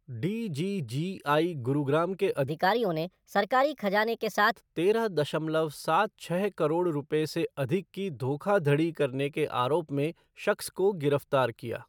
DGGI Gurugram के अधिकारियों ने सरकारी खजाने के साथ तेरह दशमलव सात छः करोड़ रुपये से अधिक की धोखाधड़ी करने के आरोप में शख्स को गिरफ्तार किया।